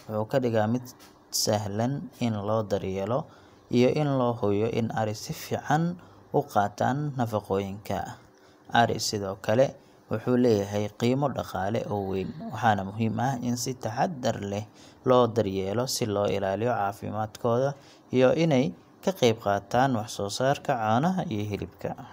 wuxuu ka dhigaa mid sahlan in loo daryeelo iyo in loo hubiyo in ari si fiican u qaataan nafaqooyinka. Ariga sidoo kale wuxuu leeyahay qiimo dhaqaale oo weyn, waxaana muhiim ah in si taxaddar leh loo daryeelo si loo ilaaliyo caafimaadkooda iyo inay ka qayb qaataan wax soo saarka caanaha iyo hilibka.